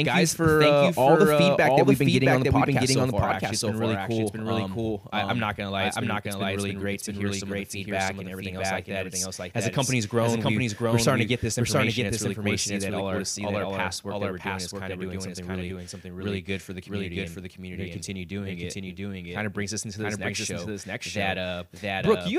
guys, thank you for uh, all the feedback that we've been getting on the podcast so far. Actually, it's been really cool. Um, I, am not gonna lie, it's been it's been really great to hear some of the feedback and everything else like that. It's as the company's grown, we we're starting to get this information. It's really cool to see that all our all our past work that we're doing is kind of doing something really really good for the community, and we're gonna continue doing it and kind of brings us into this next show that uh